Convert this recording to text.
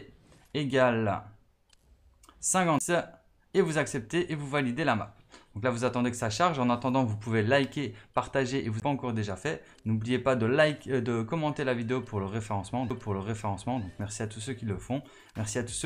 égale 56 et vous acceptez et vous validez la map. Donc là, vous attendez que ça charge. En attendant, vous pouvez liker, partager et vous pas encore déjà fait. N'oubliez pas de, like, euh, de commenter la vidéo pour le référencement. merci à tous ceux qui le font. Merci à tous ceux